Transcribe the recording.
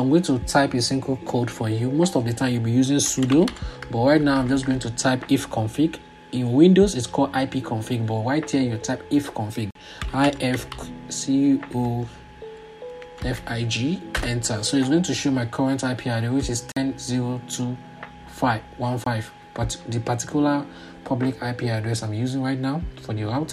i'm going to type a single code for you most of the time you'll be using sudo but right now i'm just going to type if config in Windows it's called ipconfig, but right here you type if config, ifconfig, FIG, enter. So it's going to show my current IP address, which is 10.025.15, but the particular public IP address I'm using right now for the router.